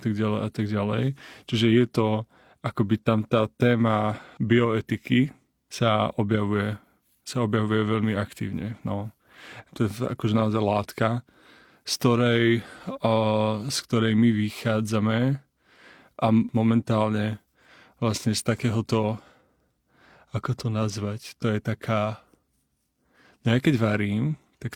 tak ďalej a tak ďalej. Čiže je to akoby tam tá téma bioetiky sa objavuje, sa objavuje veľmi aktívne. No. To je akože naozaj látka, z ktorej, o, z ktorej my vychádzame a momentálne vlastne z takéhoto, ako to nazvať, to je taká, no ja keď varím, tak